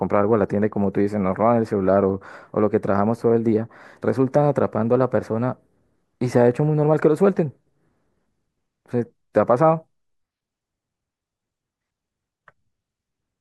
comprar algo a la tienda y como tú dices, nos roban el celular o, o lo que trabajamos todo el día, resultan atrapando a la persona y se ha hecho muy normal que lo suelten. O sea, ¿Te ha pasado?